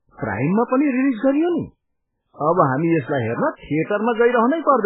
प्राइममा पनि रिलिज गरियो नि! अब हामी यसलाई हेर्न थिएटरमा गइरहनै